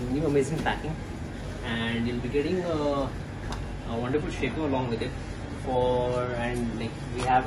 new amazing packing and you'll be getting uh, a wonderful shaker along with it for and like we have